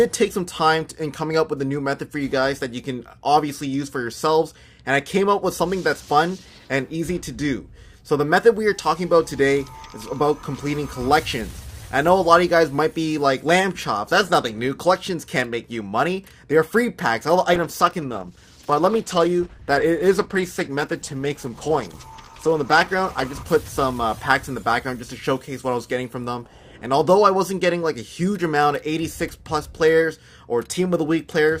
did take some time in coming up with a new method for you guys that you can obviously use for yourselves, and I came up with something that's fun and easy to do. So the method we are talking about today is about completing collections. I know a lot of you guys might be like, Lamchops, that's nothing new, collections can't make you money, they are free packs, all the items suck in them. But let me tell you that it is a pretty sick method to make some coins. So in the background, I just put some uh, packs in the background just to showcase what I was getting from them. And although I wasn't getting like a huge amount of 86 plus players or team of the week players,